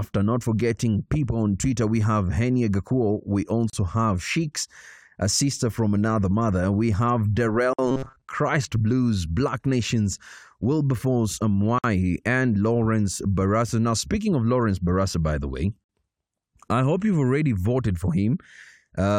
Not forgetting people on Twitter, we have Henia Gakuo. We also have Sheiks, a sister from another mother. We have Darrell Christ Blues, Black Nations, Wilberforce Amwai, and Lawrence Barassa. Now, speaking of Lawrence Barassa, by the way, I hope you've already voted for him